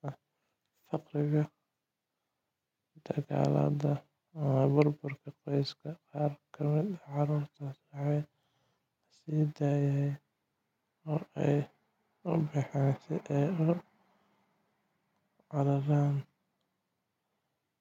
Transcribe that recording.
ah faqriga, dagaalada, iyo burburka qoysaska. Qaar ka mid ah carruurtaas waxaa la sii daayay oo ay u baxeen si ay uga cararaan